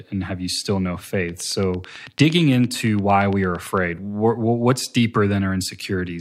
and have you still no faith? So, digging into why we are afraid, what's deeper than our insecurities?